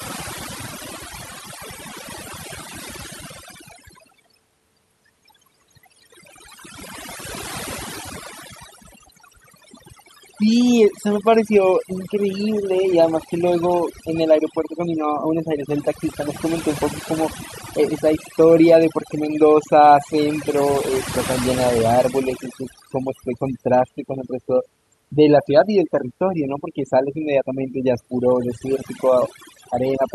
Sí, e, se me pareció increíble y además que luego en el aeropuerto camino a Buenos Aires el taxista nos comentó un poco como eh, esa historia de por qué Mendoza Centro eh, está tan llena de árboles y este es como este contraste con el resto de la ciudad y del territorio, ¿no? Porque sales inmediatamente ya es puro desértico, arena,